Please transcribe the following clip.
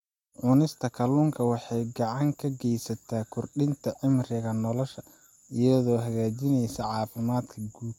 Cunista kalluunka waxay gacan ka geysataa kordhinta cimriga nolosha iyadoo hagaajinaysa caafimaadka guud.